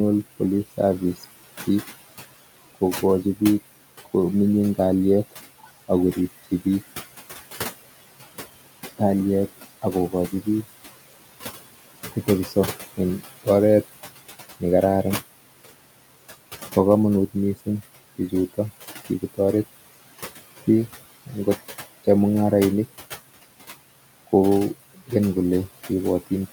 pakamanuut pichutook missing kikotaret chemungaraisheek chechaang